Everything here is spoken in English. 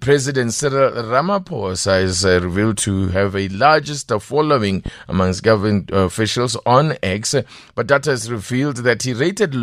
President Cyril Ramaphosa is uh, revealed to have a largest following amongst government uh, officials on X, but data has revealed that he rated